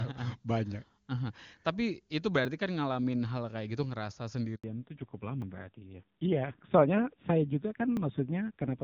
banyak. Aha. Tapi itu berarti kan ngalamin hal kayak gitu ngerasa sendirian itu cukup lama berarti ya. Iya, soalnya saya juga kan maksudnya kenapa